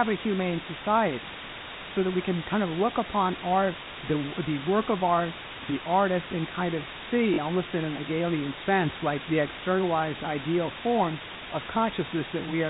a humane society, so that we can kind of look upon art, the, the work of art, the artist and kind of see, almost in an Hegelian sense, like the externalized ideal form of consciousness that we